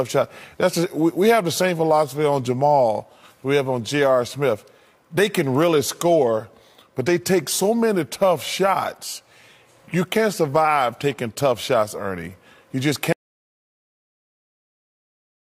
shots. That's just, we, we, have the same philosophy on Jamal. We have on J.R. Smith. They can really score, but they take so many tough shots. You can't survive taking tough shots, Ernie. You just can't